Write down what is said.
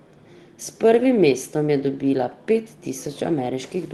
S prvim mestom je dobila pet tisoč ameriških